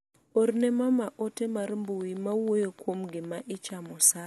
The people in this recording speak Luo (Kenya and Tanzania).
orne mama ote mar mbui mawuoyo kuom gima ichamo saa